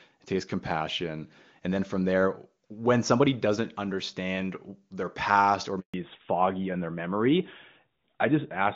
it takes compassion and then from there when somebody doesn't understand their past or maybe is foggy in their memory, I just ask